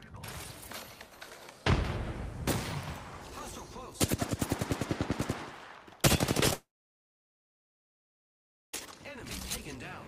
variable. taken down.